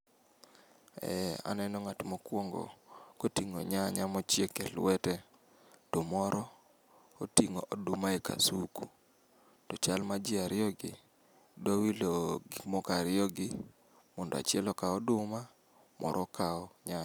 Eh, aneno ng'at mokwongo koting'o nyanya e lwete. To moro, oting'o oduma e kasuku, to chal ma ji ariyogi dwa wilo gikmoko ariyogi mondo achiel okaw oduma, moro okaw